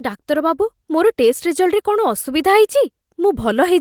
ଡାକ୍ତର ବାବୁ, ମୋର ଟେଷ୍ଟ ରେଜଲ୍ଟରେ କ'ଣ ଅସୁବିଧା ହେଇଛି? ମୁଁ ଭଲ